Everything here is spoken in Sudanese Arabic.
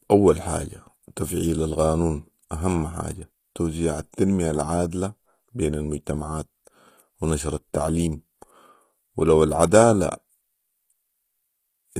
اول حاجة وتفعيل القانون اهم حاجه وتوزيع التنمية العادله بين المجتمعات ونشر التعليم ولو العداله